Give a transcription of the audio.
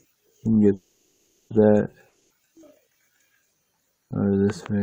you can get that. Or this variant.